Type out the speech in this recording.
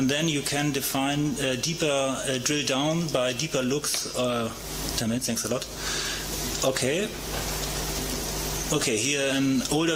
and then you can define a deeper, drill down by deeper looks. Uh, damn it, thanks a lot. Okay. Okay, here an older